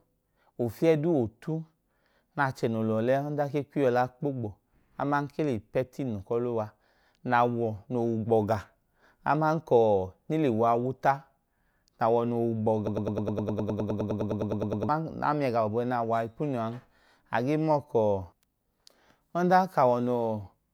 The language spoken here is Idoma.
Ofiyẹ duu a, out nẹ achẹ noo lẹ ọlẹ, ọdanka e kwu iyọla i kpo gbo. Aman e i pẹ tu inu ku ọlẹ uwa, nẹ awọ wẹ ugbọga, aman ka ọọ, e lẹ ewo a, wuta. Awọ noo wẹ ugbọga, miyẹ ẹga gbọbu nẹ a wa ipinu an ọdanka a